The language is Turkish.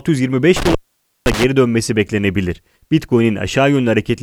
geri dönmesi beklenebilir. Bitcoin'in aşağı yönlü hareketlerinde